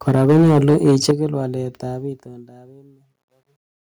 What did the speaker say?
Kora konyolu ichigil walet ab itondab emet nebo bii.